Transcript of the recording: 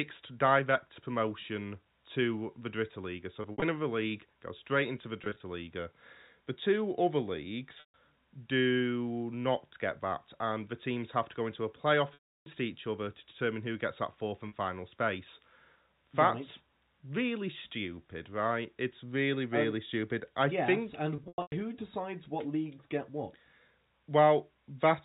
fixed direct promotion to the Dritte Liga. So the winner of the league goes straight into the Dritte Liga. The two other leagues do not get that, and the teams have to go into a playoff against each other to determine who gets that fourth and final space. That's right. really stupid, right? It's really, um, really um, stupid. I yes, think. And what? Who decides what leagues get what? Well, that